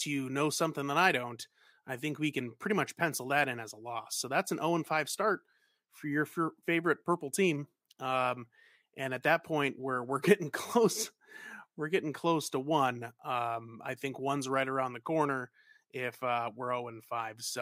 you know something that I don't, I think we can pretty much pencil that in as a loss. So that's an 0 5 start for your f- favorite purple team. Um, and at that point, we're we're getting close. we're getting close to one. Um, I think one's right around the corner if uh, we're 0 and 5. So